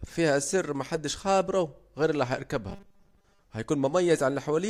فيها سر محدش خابره غيره الي هيركبها، هيكون مميز عن الي